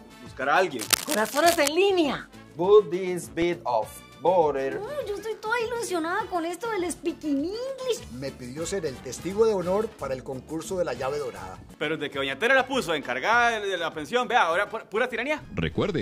buscar a alguien. Corazones en línea. Put this bit off. Border. yo estoy toda ilusionada con esto del Speaking English. Me pidió ser el testigo de honor para el concurso de la llave dorada. Pero desde que Doña Tera la puso encargada de la pensión, vea, ahora pura tiranía. Recuerde,